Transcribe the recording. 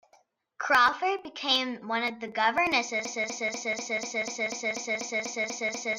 Crawford became one of the governesses